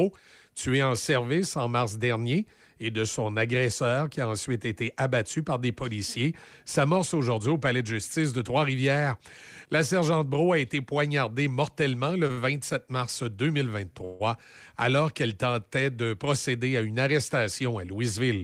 tuée en service en mars dernier, et de son agresseur qui a ensuite été abattu par des policiers, s'amorcent aujourd'hui au palais de justice de Trois-Rivières. La sergente Bro a été poignardée mortellement le 27 mars 2023 alors qu'elle tentait de procéder à une arrestation à Louisville.